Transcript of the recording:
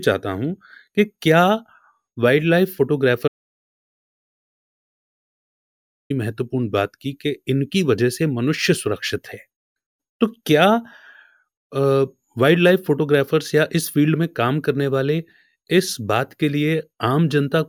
चाहता हूँ कि क्या वाइल्ड लाइफ फोटोग्राफर्स महत्वपूर्ण बात की कि इनकी वजह से मनुष्य सुरक्षित है तो क्या वाइल्ड लाइफ फोटोग्राफर्स या इस फील्ड में काम करने वाले इस बात के लिए आम जनता